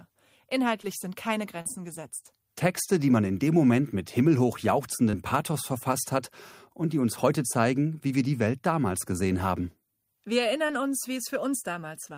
Inhaltlich sind keine Grenzen gesetzt. Texte, die man in dem Moment mit himmelhoch jauchzendem Pathos verfasst hat und die uns heute zeigen, wie wir die Welt damals gesehen haben. Wir erinnern uns, wie es für uns damals